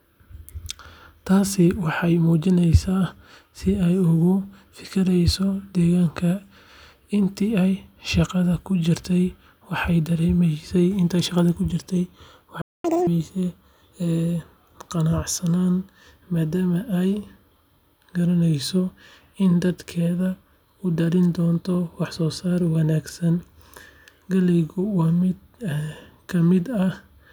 tasi waxee mujineysa si ee oga fikireyso inta ee shaqaada kujirtee waxee daremeyse qanacsanan madama ee garaneyso In dad keedu udalin wax wanagsan galeygu waa miid ka miid ah.